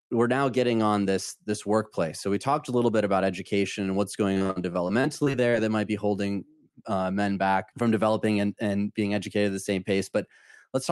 we're now getting on this this workplace. So we talked a little bit about education and what's going on developmentally there that might be holding uh, men back from developing and, and being educated at the same pace. But let's